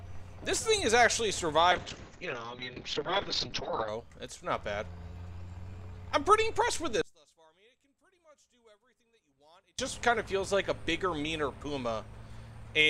This thing has actually survived, you know, I mean, survived the Centauro. It's not bad. I'm pretty impressed with this thus far. I mean, it can pretty much do everything that you want. It just kind of feels like a bigger, meaner Puma